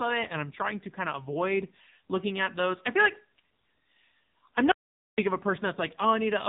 of it, and I'm trying to kind of avoid looking at those. I feel like I'm big of a person that's like, oh, I need to